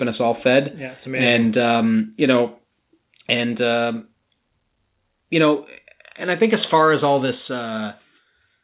us all fed. Yeah, it's amazing. And um, you know and uh, you know, and I think as far as all this, uh,